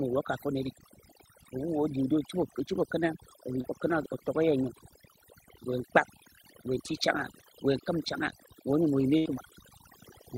we o ka fon erik. Ebam we o di o di o chibe o kina o ak ye enyo we mkpak we nti cheng wa, we nkim chang wa, we onyim o yim etum a? We